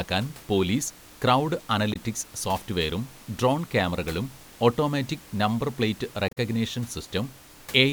police crowd analytics സോഫറ്റ് വെയറും ഡ്രോണ്‍ ക്യാമറകളും automatic number‍ plate recognition‍ system,